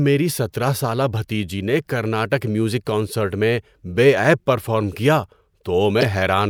میری سترہ سالہ بھتیجی نے کرناٹک میوزک کنسرٹ میں بے عیب پرفارم کیا تو میں حیران